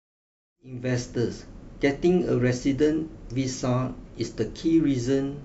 Chinese investors getting a resident visa is the key reason